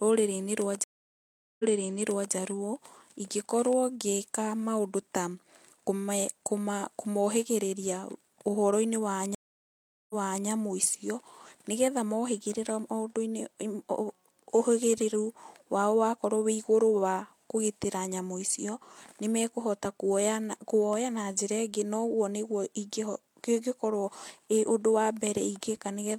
rũriri-inĩ rwa Jaluo, ingĩ korwo ngĩka maũndũ ta kũmohĩgĩrĩria ũhoro-inĩ wa nyamũ icio, nĩ getha mohĩgĩrĩra maũndũ-inĩ, ũhĩgĩrĩru wao wakorwo wĩ igũrũ wa kũgitĩra nyamũ icio, nĩ mekũhota kũwoya na njĩra ĩngĩ. Na ũguo nĩguo ĩngĩ, kĩngĩkorwo wĩ ũndũ wa mbere ingĩka nĩgetha